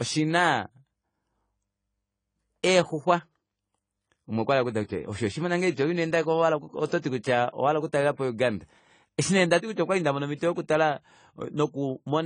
oshina eexuxwa umwe okwahala nee kupula kutya osho oweshimona ngahelipi ove inweendako ove ototi kutya owahala okutalelapo uganda eshi nee ndati kutya okwali ndamona omito yokutala nokumona